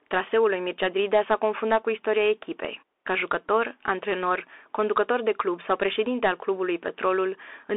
Traseul lui Mircea Dridea s-a confundat cu istoria echipei, ca jucător, antrenor, conducător de club sau președinte al clubului Petrolul în